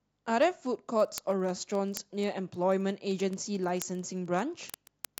are there food courts or restaurants near Employment Agency Licensing Branch